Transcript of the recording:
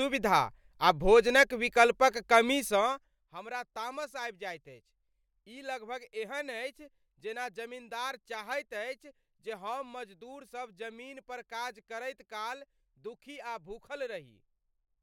सुविधा आ भोजनक विकल्पक कमीसँ हमरा तामस आबि जाएत अछि। ई लगभग एहन अछि जेना जमीन्दार चाहैत अछि जे हम मजदूर सभ जमीन पर काज करैत काल दुखी आ भूखल रही।